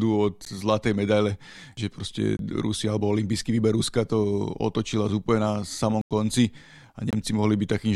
od zlatej medaile, že proste Rusia alebo olimpijský výber Ruska to otočila zúplne na samom konci a Nemci mohli byť takým,